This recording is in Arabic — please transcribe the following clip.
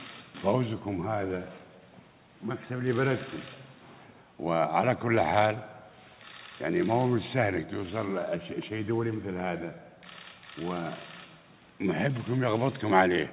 فوزكم هذا مكسب لبلدكم وعلى كل حال يعني ما هو مش سهل توصل شيء دولي مثل هذا ومحبكم يغبطكم عليه